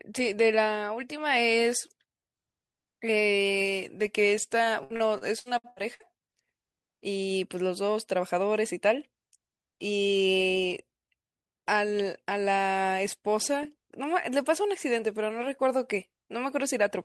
sí, de la última es eh, de que esta, bueno, es una pareja y pues los dos trabajadores y tal, y al, a la esposa, no, me- le pasa un accidente, pero no recuerdo qué, no me acuerdo si la